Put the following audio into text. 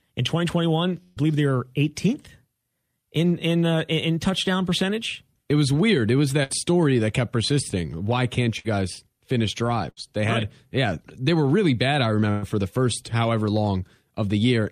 In 2021, I believe they were 18th in in uh, in touchdown percentage. It was weird. It was that story that kept persisting. Why can't you guys finished drives. They had, right. yeah, they were really bad, I remember, for the first however long of the year,